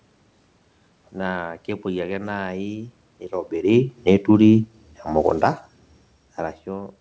kepuoi ake naai neitobiri neturi emukunta arashuu